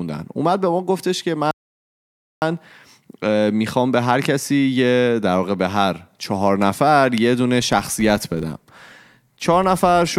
موندن اومد به ما گفتش که من میخوام به هر کسی یه در واقع به هر چهار نفر یه دونه شخصیت بدم چهار نفر